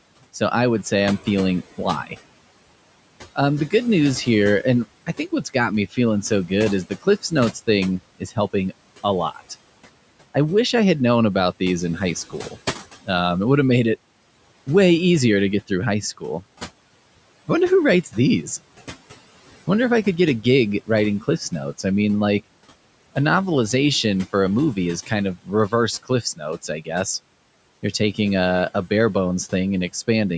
So I would say I'm feeling fly. Um, the good news here, and I think what's got me feeling so good is the Cliffs Notes thing is helping a lot. I wish I had known about these in high school. Um, it would have made it way easier to get through high school I wonder who writes these. I wonder if I could get a gig writing Cliff's Notes. I mean, like, a novelization for a movie is kind of reverse Cliff's Notes, I guess. You're taking a, a bare bones thing and expanding